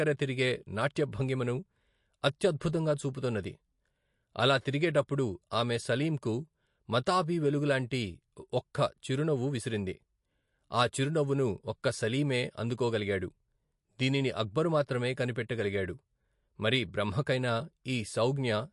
తిరిగే, నాట్యభంగిమను అత్యద్భుతంగా చూపుతున్నది అలా తిరిగేటప్పుడు ఆమె సలీంకు, మతాబీ వెలుగులాంటి ఒక్క చిరునవ్వు విసిరింది ఆ చిరు నవ్వును ఒక్క సలీమే అందుకోగలిగాడు దీనిని అక్బరు మాత్రమే కనిపెట్టగలిగాడు మరి బ్రహ్మకైనా ఈ సౌఙ్ఞ